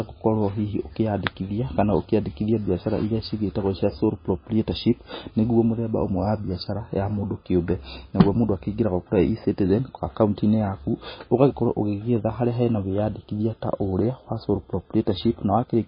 gũkorwo hihi ũkĩyandĩkithia kana ũkĩandĩkithia biacara iria hihi cigĩtagwo cia sole proprietorship nĩguo mũthemba ũmwe wa biacara ya mũndũ kĩũmbe, naguo mũndũ akĩingĩraga o ta E-citizen o akaũnti-inĩ yaku ũgagĩkorwo ũgĩgĩetha harĩa hena wĩyandĩkithia ta ũrĩa wa sole proprietorship na wakĩrĩkia